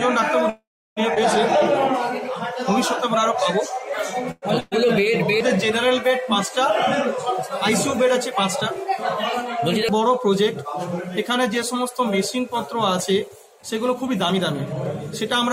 ছজন ডাক্তার নিয়োগ হয়েছে ভবিষ্যতে আমরা আরো পাবো কতগুলো বেড বেড জেনারেল বেড পাঁচটা আইসিইউ বেড আছে পাঁচটা বড় প্রজেক্ট এখানে যে সমস্ত মেশিনপত্র আছে সেগুলো খুবই দামি দামি সেটা আমরা